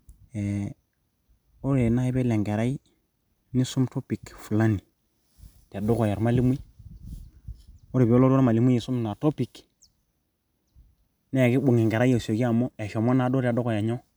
ee ore naai pee elo enkerai nisum topic fulani tedukuya olmalimui, ore pee elotu olmalimui aisum ina topic naa kibung enkerai asioki. Amu eshomo duo te dukuya nyoo,